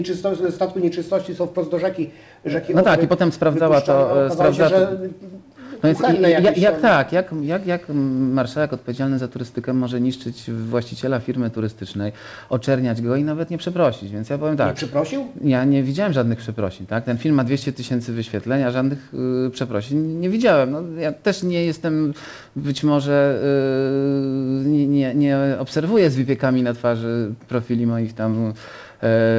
nieczystości, statku nieczystości są wprost do rzeki. rzeki no tak, i potem sprawdzała to... Okazało sprawdza... że no więc, jak, jak tak, jak, jak, jak marszałek odpowiedzialny za turystykę może niszczyć właściciela firmy turystycznej, oczerniać go i nawet nie przeprosić, więc ja powiem tak. Nie przeprosił? Ja nie widziałem żadnych przeprosin, tak? Ten film ma 200 tysięcy wyświetleń, a żadnych yy, przeprosin nie widziałem. No, ja też nie jestem, być może yy, nie, nie obserwuję z wypiekami na twarzy profili moich tam E,